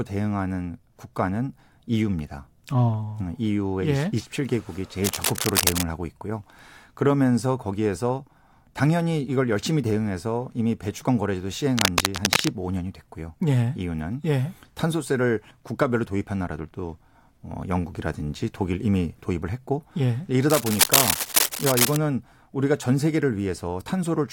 대응하는 국가는 EU입니다. 어. EU의 음, 예. 27개국이 제일 적극적으로 대응을 하고 있고요. 그러면서 거기에서 당연히 이걸 열심히 대응해서 이미 배추권 거래제도 시행한 지 한 15년이 됐고요. 예. EU는 예. 탄소세를 국가별로 도입한 나라들도 어, 영국이라든지 독일 이미 도입을 했고 예. 이러다 보니까 야 이거는 우리가 전 세계를 위해서 탄소를